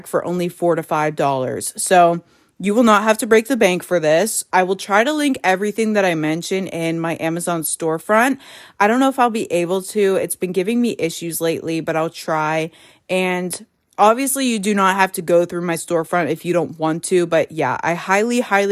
for only four to five dollars. So you will not have to break the bank for this. I will try to link everything that I mention in my Amazon storefront. I don't know if I'll be able to. It's been giving me issues lately, but I'll try. And obviously, you do not have to go through my storefront if you don't want to. But yeah, I highly, highly